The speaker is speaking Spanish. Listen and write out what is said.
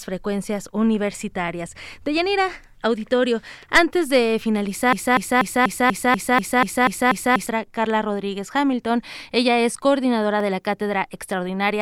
frecuencias universitarias. Deyanira, auditorio. Antes de finalizar maestra Carla Rodríguez Hamilton. Ella es coordinadora de la Cátedra Extraordinaria